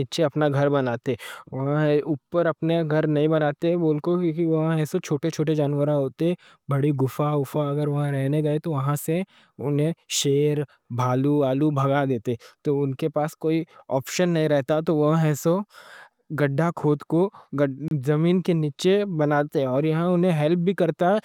نیچے اپنا گھر بناتے۔ اوپر اپنے گھر نہیں بناتے، وہاں ایسو چھوٹے چھوٹے جانورہ ہوتے۔ بڑی گُفّا اگر وہاں رہنے گئے، تو وہاں سے انہیں شیر، بھالو، الو بھگا دیتے۔ تو ان کے پاس کوئی آپشن نہیں رہتا، تو وہاں ایسو گڑھا کھود کے زمین کے نیچے بناتے، اور یہاں انہیں ہیلپ بھی کرتا